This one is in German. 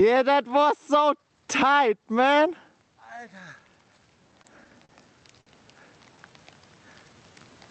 Yeah, that was so tight, man.